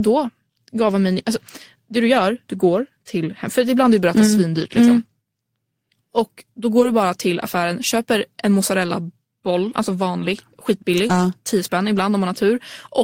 då gav han mig... Alltså, det du gör, du går till hem, för ibland är det bra att det mm. svindyrt. Liksom. Mm. Och då går du bara till affären, köper en mozzarellaboll, alltså vanlig, skitbillig, ja. 10 spänn ibland om man har tur, och